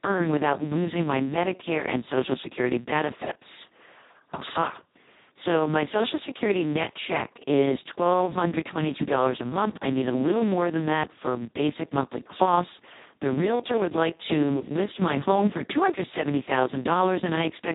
earn without losing my Medicare and Social Security benefits. Aha. So my Social Security net check is $1,222 a month. I need a little more than that for basic monthly costs. The realtor would like to list my home for $270,000 and I expect